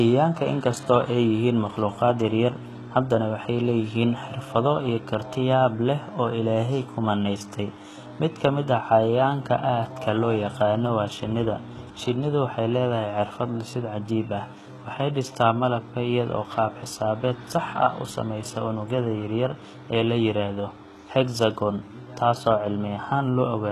Cayayaanka, in kastoo ay yihiin makhluuqaad yaryar, haddana waxay leeyihiin xirfado iyo karti yaab leh oo Ilaahay ku manaystay. Mid ka mid ah cayayaanka aadka loo yaqaanno waa shinnida. Shinnidu waxay leedahay xirfad dhisid cajiib ah waxay dhistaa malabka iyada oo qaab xisaabeed sax ah u sameysa unugyada yar yar ee la yiraahdo hexagon, taasoo cilmi ahaan la